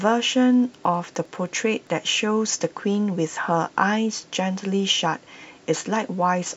version of the portrait that shows the queen with her eyes gently shut is likewise